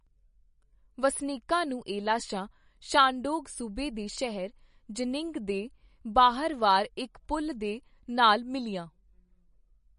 ਵਸਨੀਕਾਂ ਨੂੰ ਇਹ ਲਾਸ਼ਾਂ ਸ਼ਾਨਡੋਂਗ ਸੂਬੇ ਦੇ ਸ਼ਹਿਰ ਜਿਨਿੰਗ ਦੇ ਬਾਹਰਵਾਰ ਇੱਕ ਪੁਲ ਦੇ ਨਾਲ ਮਿਲੀਆਂ।